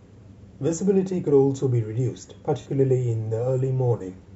visibility could also be reduced particularly in the early morning